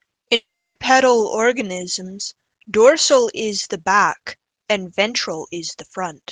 In bipedal organisms dorsal is the back and ventral is the front.